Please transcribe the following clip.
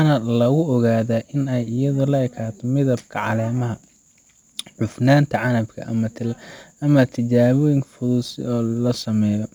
lagu ogaadaa iyadoo la eegayo midabka caleemaha, cufnaanta canabka, ama tijaabooyin fudud oo la sameeyo.